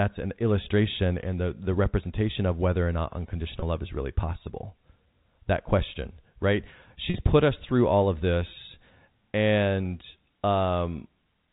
that's an illustration and the the representation of whether or not unconditional love is really possible. That question, right? She's put us through all of this, and um,